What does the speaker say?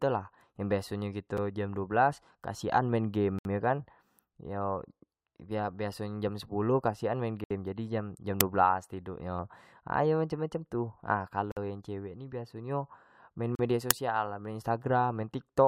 lah, yang biaso nyo kito jam duo belas ke asyik an main game yo kan, yo biaso jam sepuluh ke asyik an main game jadi jam duo belas tiduk nyo, a yo cam macam tu, a kalua yan cewek ni biaso nyo main media sosial, main instagram, main tiktok